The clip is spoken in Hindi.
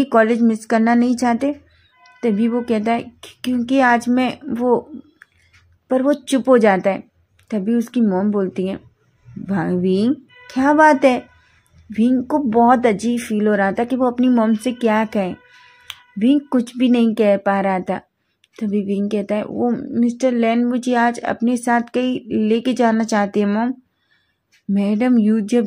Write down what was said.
भी कॉलेज मिस करना नहीं चाहते तभी वो कहता है क्योंकि आज मैं वो पर वो चुप हो जाता है तभी उसकी मोम बोलती है विंग क्या बात है विंग को बहुत अजीब फील हो रहा था कि वो अपनी मोम से क्या कहे विंग कुछ भी नहीं कह पा रहा था तभी विंग कहता है वो मिस्टर लैन मुझे आज अपने साथ कहीं लेके जाना चाहती है मोम मैडम यू जब